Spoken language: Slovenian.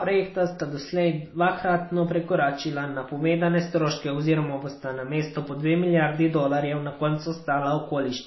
projekta sta doslej dvakratno prekoračila napovedane stroške oziroma bosta namesto po dve milijardi dolarjev na koncu stala okoli